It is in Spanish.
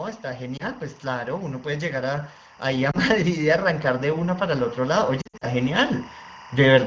está genial, pues claro, uno puede llegar a, ahí a Madrid y arrancar de una para el otro lado. Oye, está genial, de verdad,